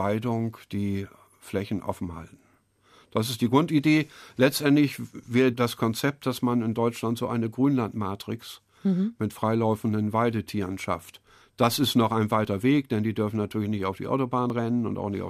Beweidung die Flächen offen halten. Das ist die Grundidee. Letztendlich wäre das Konzept, dass man in Deutschland so eine Grünlandmatrix mhm. mit freilaufenden Weidetieren schafft. Das ist noch ein weiter Weg, denn die dürfen natürlich nicht auf die Autobahn rennen und auch nicht auf